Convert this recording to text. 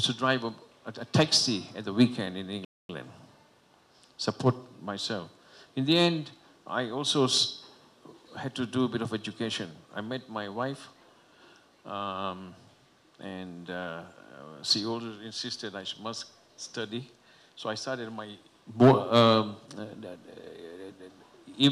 to drive a, a taxi at the weekend in England support myself. In the end, I also had to do a bit of education. I met my wife, um, and uh, she also insisted I must study. So I started my um, uh, uh, uh,